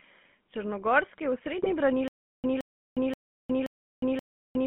Črnogorski osrednji branilec